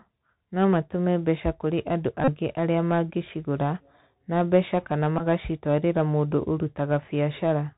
no matũme mbeca kũrĩ andũ angĩ arĩa mangĩcigũra na mbeca kana makacitwarĩra mũndũ ũrutaga biacara.